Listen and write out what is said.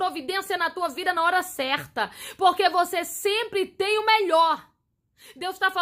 providência na tua vida na hora certa, porque você sempre tem o melhor. Deus está